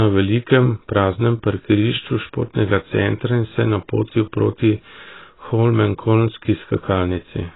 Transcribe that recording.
velikem, praznem parkirišču športnega centra in se napotil proti holmenkollnski skakalnici.